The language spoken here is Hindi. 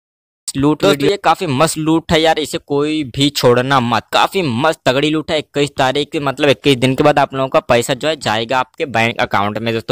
काफ़ी मस्त लूट दोस्तों ये काफ़ी मस्त लूट है यार इसे कोई भी छोड़ना मत काफ़ी मस्त तगड़ी लूट है इक्कीस तारीख मतलब इक्कीस दिन के बाद आप लोगों का पैसा जो है जाएगा आपके बैंक अकाउंट में दोस्तों